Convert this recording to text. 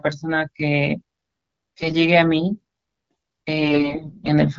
persona que, que llegue a mí eh, en el